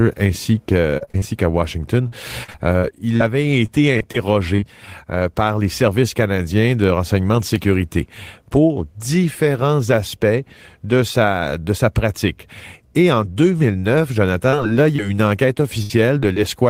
ainsi qu'à ainsi Washington. Euh, il avait été interrogé euh, par les services canadiens de renseignement de sécurité pour différents aspects de sa, de sa pratique. Et en 2009, Jonathan, là, il y a une enquête officielle de l'escouade